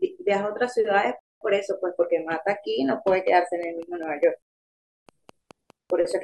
viaja a otras ciudades por eso, pues porque mata aquí y no puede quedarse en el mismo Nueva York. Por eso es